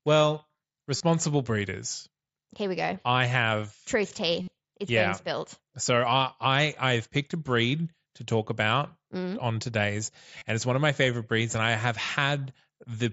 Well, responsible breeders. Here we go. I have Truth tea. It's yeah. being spilled. So I, I I've picked a breed to talk about mm. on today's, and it's one of my favorite breeds, and I have had the